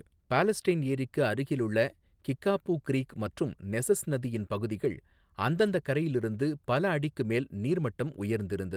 Palestine ஏரிக்கு அருகிலுள்ள Kickapoo Creek மற்றும் நெசஸ் நதியின் பகுதிகள் அந்தந்த கரையிலிருந்து பல அடிக்கு மேல் நீர்மட்டம் உயர்ந்திருந்தது.